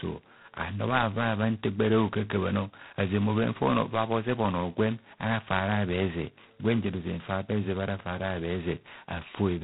anobha vava nta gbara a'oka kabha nor aze bhoven fa bhozep onor gwem ara fara ha bhe zep gwen jene ozen fa bheze ara fara habheze, afoi